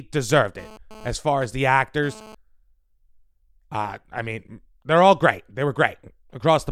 deserved it. As far as the actors, uh, I mean, they're all great. They were great across the